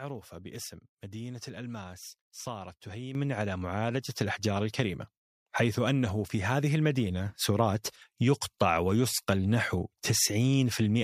المعروفة باسم مدينة الألماس صارت تهيمن على معالجة الأحجار الكريمة حيث أنه في هذه المدينة سورات يقطع ويصقل نحو 90%